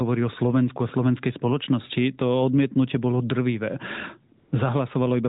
hovorí o Slovensku a slovenskej spoločnosti. To odmietnutie bolo drvivé. Zahlasovalo iba